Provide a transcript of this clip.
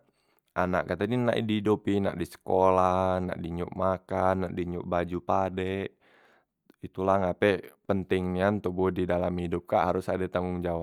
anak kite ni nak di idopi nak di sekolah, nak di njok makan, nak di njok baju padek. Itula ngape penteng nian toboh di dalam idop kak harus ade tanggong